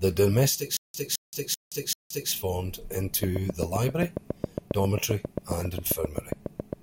The domestic transformed into the library, dormitory and infirmary.